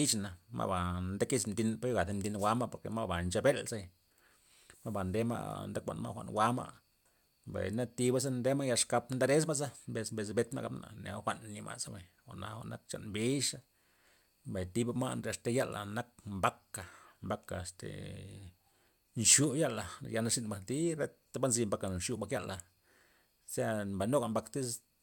bixa ma'ba ndeke xis mbin, yaga thi mbin jwa'ma porke ma'ba ncha bel, ma'ba ndema' nde kuanma' jwa'n jwa'ma, mbay na thiba nde ma'za ya exkap nde resma'za mbes betma' gab menza, neo ke jwa'n nyema' zabay, jwa'na nak chan bix, mbay thiba may naxte' yala' nak mbaka', mbaka este nxu yala jwa'na dib yala reta po nzy mbaka nxu' mbak ya'la ze'a mbay nuga mbak iz